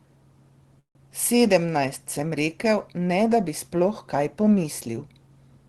Sedemnajst, sem rekel, ne da bi sploh kaj pomislil.